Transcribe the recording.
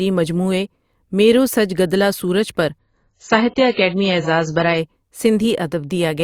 مجموعے میرو سج گدلا سورج پر ساہتیہ اکیڈمی اعزاز برائے سندھی ادب دیا